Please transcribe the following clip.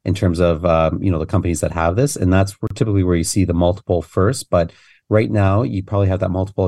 in terms of um, you know the companies that have this, and that's where typically where you see the multiple first. But right now, you probably have that multiple